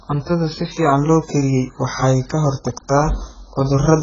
Cuntada si fiican loo kariyey waxay ka hortagtaa cudurrada